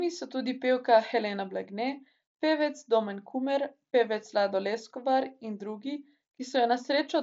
so tudi pevka Helena Blagne, pevec Domen Kumer, pevec Lado Leskovar in drugi, ki so jo na srečo